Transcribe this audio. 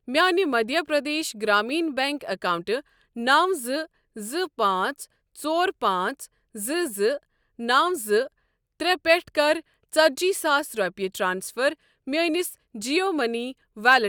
میانہِ مٔدھیہ پرٛدیش گرٛامیٖن بیٚنٛک اکاونٹہٕ نَو زٕ زٕ پانٛژھ ژور پانژٛھ زٕ زٕ نَو زٕ ترٛےٚ پٮ۪ٹھ کر ژَتجی ساس رۄپیہِ ٹرانسفر میٲنِس جِیو مٔنی ویلیٹَس